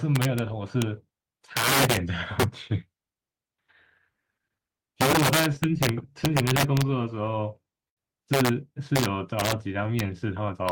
是没有的，我是差一点就要去。其实我在申请申请那些工作的时候，是是有找到几家面试，他们找